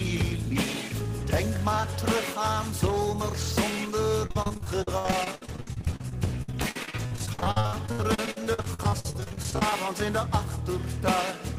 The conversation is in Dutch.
denk maar terug aan zomers zonder wangedrag. Schaterende gasten, s'avonds in de achtertuin.